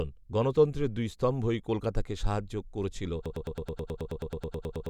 গণতন্ত্রের দুই স্তম্ভই কলকাতাকে সাহায্য করেছিল